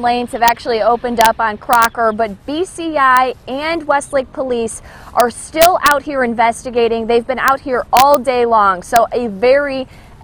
lanes have actually opened up on Crocker, but BCI and Westlake Police are still out here investigating. They've been out here all day long, so a very